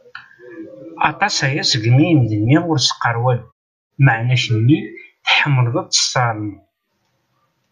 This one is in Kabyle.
Aṭas-aya seg mi i m-d-nniɣ ur s-qqaṛ walu, meƐna kemmi tḥemmleɣ ad tt-tesƐelmeḍ.